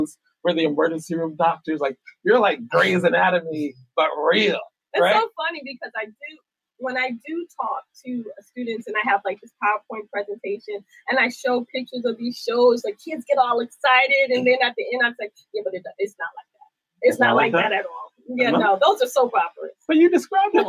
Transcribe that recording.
we the emergency room doctors. Like you're like Grey's Anatomy, but real. It's right? so funny because I do when I do talk to students and I have like this PowerPoint presentation and I show pictures of these shows, like kids get all excited, and then at the end I'm like, yeah, but it, it's not like that. It's, it's not, not, like that. that. at all. Yeah, no, those are soap operas. But you described it